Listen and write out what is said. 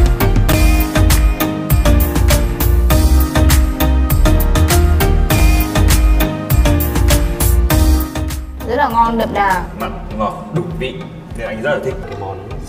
rất là ngon đậm đà mặn vâng, ngọt đủ vị nên anh rất là thích cái món